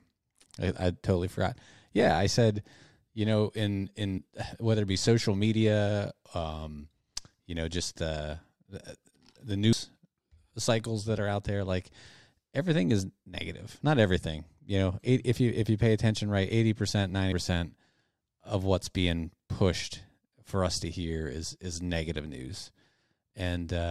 I, I totally forgot. Yeah, I said, you know, in in whether it be social media, um, you know, just the, the news cycles that are out there, like everything is negative. Not everything, you know. If you if you pay attention, right, eighty percent, ninety percent of what's being pushed for us to hear is is negative news, and uh,